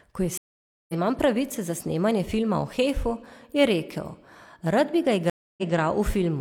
Ko je imam pravice za snemanje filma o Hefu, je rekel: 'Rad bi ga igral v filmu.